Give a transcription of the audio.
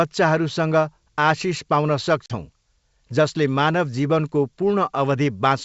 बच्चाहरूसँग आशिष पाउन सक्छौँ जसले मानव जीवनको पूर्ण अवधि बाँच्न